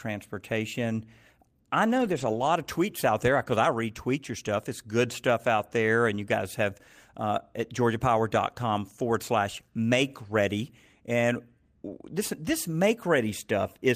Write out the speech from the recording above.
Transportation. I know there's a lot of tweets out there because I retweet your stuff. It's good stuff out there, and you guys have uh, at georgiapower.com forward slash make ready. And this this make ready stuff is